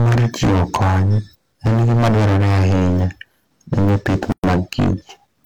mar chiwo kony en gima dwarore ahinya ne jopith mag kich.